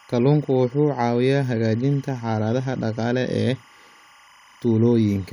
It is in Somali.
Kalluunku wuxuu caawiyaa hagaajinta xaaladaha dhaqaale ee tuulooyinka.